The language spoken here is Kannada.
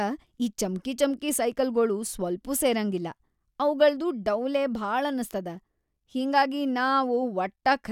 ಈ ಚಮ್ಕಿಚಮ್ಕಿ ಸೈಕಲ್‌ಗೊಳು ಸ್ವಲ್ಪೂ ಸೇರಂಗಿಲ್ಲಾ ಅವಗಳ್ದು ಡೌಲೇ ಭಾಳಂತನಸ್ತದ, ಹಿಂಗಾಗಿ ನಾ ಅವು ವಟ್ಟಾ